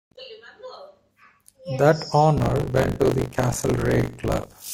That honour went to the Castlereagh Club.